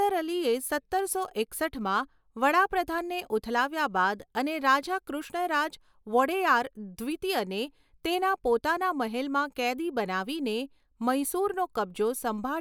અલીએ સત્તરસો એકસઠમાં વડા પ્રધાનને ઉથલાવ્યા બાદ અને રાજા કૃષ્ણરાજ વોડેયાર દ્વિતીયને તેના પોતાના મહેલમાં કેદી બનાવીને, મૈસૂરનો કબજો સંભાળ્યો